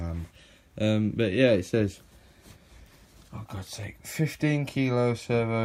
hand um, but yeah it says oh god's sake 15 kilo servo